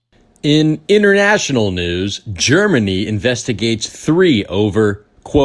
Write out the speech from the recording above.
In international news, Germany investigates three over,